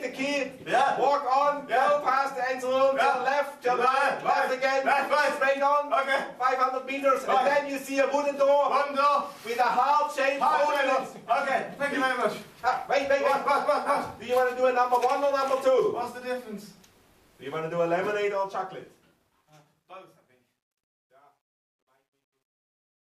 the key, yeah. walk on, yeah. Jump right, left again, left, right, straight on, okay. 500 meters, right. and then you see a wooden door, One door. with a heart-shaped heart Okay, thank you very much. Ah, wait, wait, wait. wait. Do you want to do a number one or number two? What's the difference? Do you want to do a lemonade or chocolate? Uh, both, I think. Yeah, you might need this. Ah.